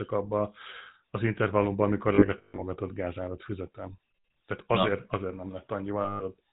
abba az intervallumban, amikor még a támogatott gázárat fizetem. Tehát azért, Na. azért nem lett annyival több.